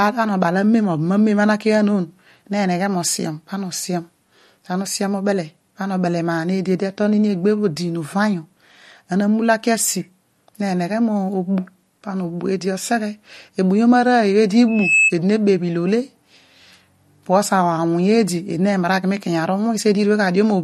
bal mem pana obal amem, obam amen ana naki aanon neneghe moosighom ana osighom ubele pana ube lemaan eedi, negbebh odiin uvanyu, ana mule aki asi neneghe moobu pana obu eedi oseghe ebuyom arooy, eedi nwuny eedi ebun so eedi erue dio morool